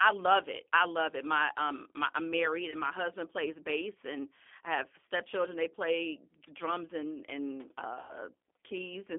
I love it. I love it. My, um, my I'm married, and my husband plays bass, and I have stepchildren. They play drums and and uh, keys, and